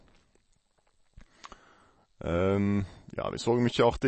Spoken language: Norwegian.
Ja, vi så mye artig